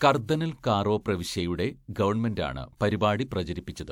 കർദ്ദനൽ കാറോ പ്രവിശ്യയുടെ ഗവൺമെന്റാണ് പരിപാടി പ്രചരിപ്പിച്ചത്.